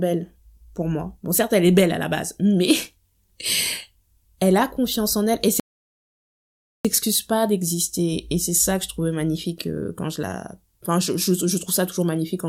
belle pour moi. Bon, certes, elle est belle à la base, mais elle a confiance en elle et s'excuse pas d'exister. Et c'est ça que je trouvais magnifique euh, quand je la... Enfin, je, trouve ça toujours magnifique quand